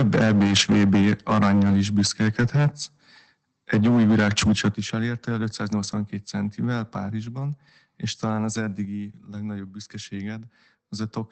EB és VB aranyjal is büszkelkedhetsz, egy új világcsúcsot is elérte 582 centivel Párizsban, és talán az eddigi legnagyobb büszkeséged az a